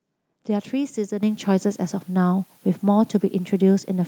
there are three seasoning choices as of now with more to be introduce in the future